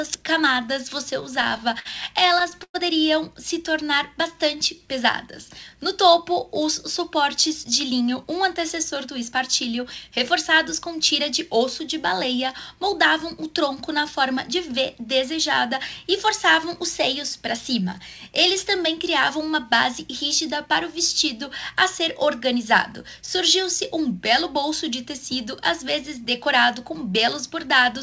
camadas você usava, elas poderiam se tornar bastante pesadas. No topo, os suportes de linho, um antecessor do espartilho, reforçados com tira de osso de baleia, moldavam o tronco na forma de V desejada e forçavam os seios para cima. Eles também criavam uma base rígida para o vestido a ser organizado. Surgiu-se um belo bolso de tecido, às vezes decorado com belos bordados,